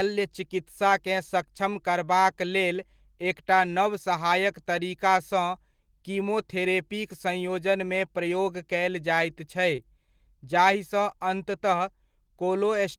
शल्य चिकित्साकेँ सक्षम करबाक लेल एकटा नव सहायक तरीकासँ कीमोथेरेपीक संयोजनमे प्रयोग कयल जाइत छै, जाहिसँ अन्ततः कोलोस्टॉमीक